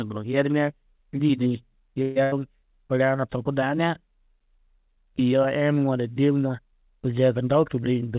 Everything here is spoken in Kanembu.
nglawo, yadimia ndeyeyi dimi? Yadum woleana tumu damia, yowo ain muwa walla de muwa, wulja da kuntawu tillo indiro